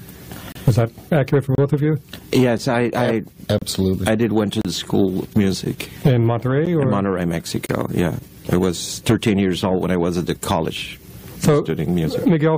Is that accurate for both of you? Yes, I, I absolutely. I did went to the school of music in Monterrey or in Monterey, Mexico. Yeah, I was 13 years old when I was at the college so, studying music. Miguel,